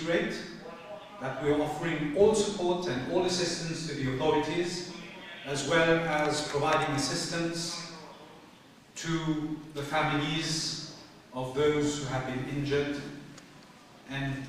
reiterate that we are offering all support and all assistance to the authorities as well as providing assistance to the families of those who have been injured and